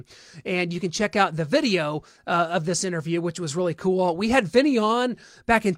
and you can check out the video uh, of this interview, which was really cool. We had Vinny on back in